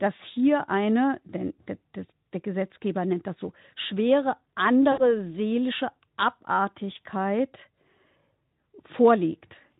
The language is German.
dass hier eine, denn der, der, der Gesetzgeber nennt das so, schwere andere seelische Abartigkeit vorliegt.